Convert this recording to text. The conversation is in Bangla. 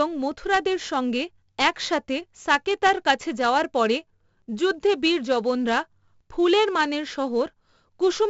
মথুরাদের সঙ্গে একসাথে সাকেতার কাছে যাওয়ার পরে, যুদ্ধে বীর যবনরা, ফুলের মানের শহর